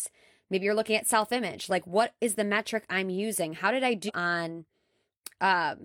Maybe you're looking at self image. Like, what is the metric I'm using? How did I do on um,